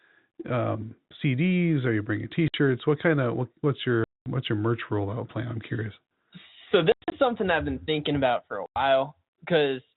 um, CDs? Are you bringing T-shirts? What kind of what, what's your what's your merch rollout plan? I'm curious. So this is something I've been thinking about for a while because